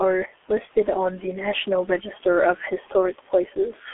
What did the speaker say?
are listed on the National Register of Historic Places.